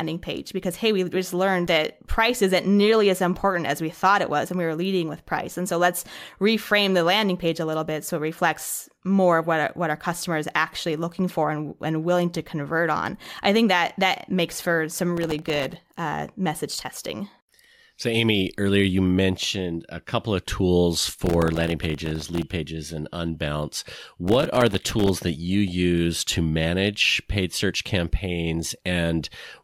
landing page because, hey, we just learned that price isn't nearly as important as we thought it was. And we were leading with price. And so let's reframe the landing page a little bit so it reflects more of what our, what our customer is actually looking for and, and willing to convert on. I think that that makes for some really good uh, message testing. So, Amy, earlier you mentioned a couple of tools for landing pages, Leadpages, and unbounce. What are the tools that you use to manage paid search campaigns? And